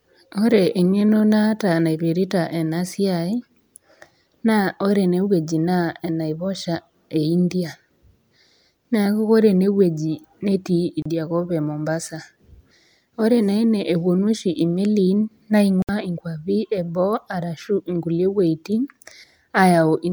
Ore eng'eno naata naipirita ena siai, naa ore ene wueji naa enaiposha e India, neaku ore ene wueji netii ina kop Mombasa. Ore naa ene, epuonu oshi imeliin naing'ua inkwapi e boo arashu inkulie wuejitin ayau